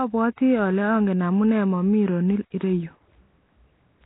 abwatii ale angen amunee momii Ronl yerayuu.